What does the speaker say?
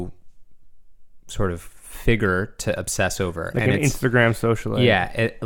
sort of figure to obsess over. Like and an Instagram socialite. Yeah, it,